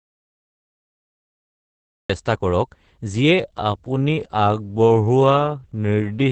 চেষ্টা কৰক, যিয়ে আপুনি আগবঢ়োৱা